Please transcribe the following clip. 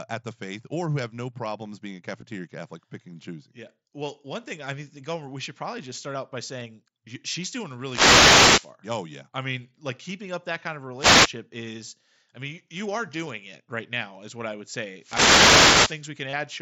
at the faith or who have no problems being a cafeteria Catholic, picking and choosing? Yeah. Well, one thing I mean, Gomer, we should probably just start out by saying she's doing a really good job so far. Oh yeah. I mean, like keeping up that kind of relationship is I mean, you are doing it right now, is what I would say. I, eh, are there things we can add?